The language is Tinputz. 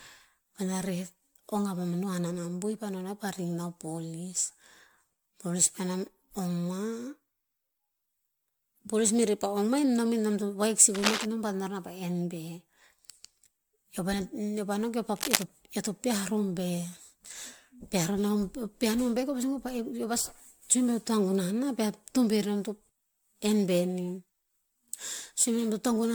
Paena reh ong avah manu hanan abuh i pah no nah pa ring na o polis. Polis paena ong ma, polis me rer pa ongg ma nom enom to vahik sibur ma kenon pa no ro na pa en be. Eo paena eo pa no eo to- eo to pe'ah ro be. Pe'ah ro- pe'ah ro nah o be ko sue beo to toa gunah nah pi a tober nom to en bi nom. Sue be nom to toa gunah